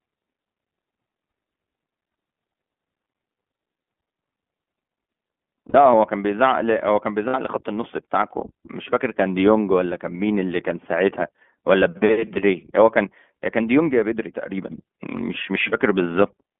لا هو كان بيزعق ل- هو كان بيزعق لخط النص بتاعكو مش فاكر كان ديونج ولا كان مين اللي كان ساعتها ولا بدري هو كان يا كان ديونج يا بدري تقريبا مش مش فاكر بالظبط